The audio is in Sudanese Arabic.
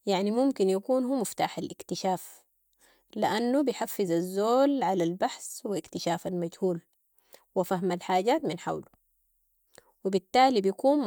يعني ممكن يكون هو مفتاح الاكتشاف، لانو بحفز الزول علي البحث و اكتشاف المجهول و فهم الحاجات من حولو و بالتالي بيكون